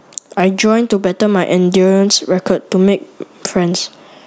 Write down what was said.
I joined to better my endurance record to make friends